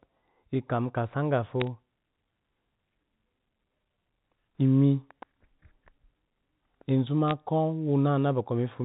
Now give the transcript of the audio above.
gafo iyi ezubakɔ wunana bwɔkwɔ mifuwa